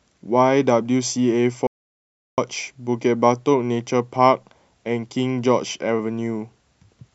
Y W C A fort Lodge Bukit Batok Nature Park and King George's Avenue